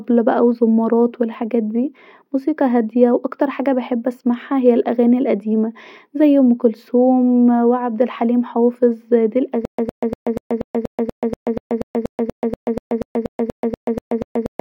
طبل وزمارات والحاجات ديه موسيقي هاديه واكتر حاجه بحب اسمعها هي الاغاني القديمه زي ام كلثوم وعبد الحليم حافظ ديه الاغاني